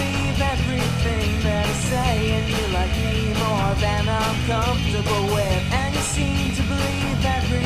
believe everything that I say And you like me more than I'm comfortable with And you seem to believe